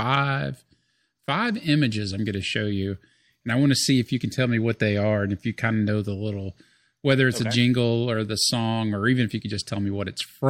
five, five images I'm going to show you, and I want to see if you can tell me what they are and if you kind of know the little, whether it's okay. a jingle or the song, or even if you could just tell me what it's